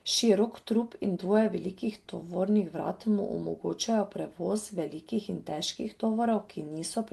Širok trup in dvoje velikih tovornih vrat mu omogočajo prevoz velikih in težkih tovorov, ki niso